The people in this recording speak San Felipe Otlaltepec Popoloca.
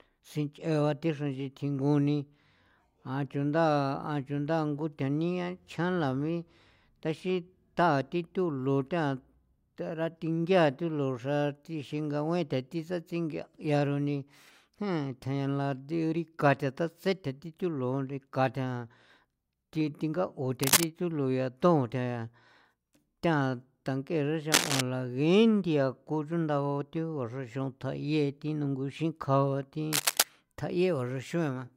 sinch'ee ba thi xranchithjingu ni ja'a chundaa ja'a chundaa ngu thjania chjanlami taxin ta thigu thulo tha tarathengia thulo xra thi xingague ta thi satsingia'a roni thjenla thi rika tatse thi ta thi thulo rikathaan thi thingau thi thulo loya ton tha than tang'ee xraxaon guala ngee thia ku chunda ba thi juaxraxaon tjayee thi ngu nuxinkjao thi thjayee juaxraxaon ba.